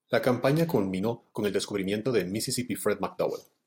La campaña culminó con el descubrimiento de Mississippi Fred McDowell.